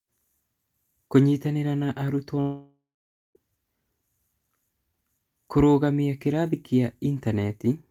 Kũnyitanĩra na arutwo kũrũgamia kĩrathi kĩa intaneti,